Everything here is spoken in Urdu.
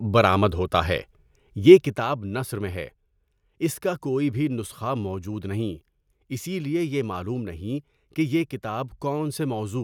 برآمد ہوتا ہے۔ یہ کتاب نثر میں ہے۔ اس کا کوئی بھی نسخہ موجود نہیں، اسی لیے یہ معلوم نہیں کہ یہ کتاب کون سے موضوع